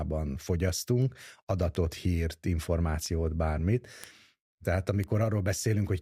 fogyasztunk, adatot, hírt, információt, bármit. Tehát amikor arról beszélünk, hogy